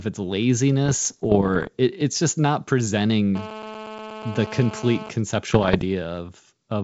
if it's laziness or it, it's just not presenting the complete conceptual idea of of